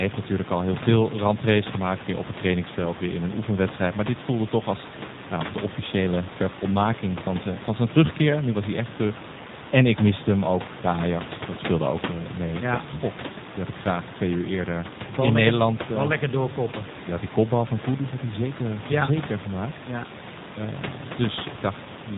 heeft natuurlijk al heel veel randrace gemaakt, weer op het trainingsveld, weer in een oefenwedstrijd. Maar dit voelde toch als nou, de officiële vervolmaking van zijn, van zijn terugkeer. Nu was hij echt terug. En ik miste hem ook bij Ajax. Dat speelde ook eh, mee. Ik dacht, goh, die had ik graag twee uur eerder in Nederland. Uh, lekker doorkoppen. Die had die kopbal van Kudus had hij zeker, zeker gemaakt. Ja. Eh, dus ik dacht, die